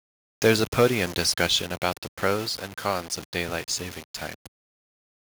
There's a podium discussion about the pros and cons of daylight saving time.